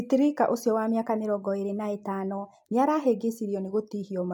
Citrika ũcio wa mĩaka mĩrongo ĩrĩ na na ĩtano. Nĩarahĩngĩcirio nĩ gũtihio